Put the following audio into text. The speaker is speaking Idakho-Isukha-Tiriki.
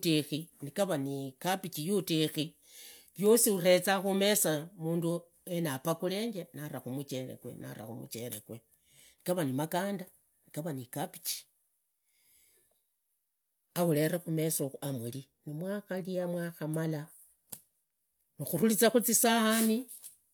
gutekhi nigava nigabichi yutekhi vyosi urezaa niga numeganda gutekhiz nigava nigabichi yutekhi, vyosi urezaa khumesa mundu mwene apakhulenje navaa khumuchele gwene naraa khumuchere gwene nigava nimagandu nigava nivigapichi hamureve khumesa yokho amurii, numwa kharia mwakhamala nukhururizakhu zisana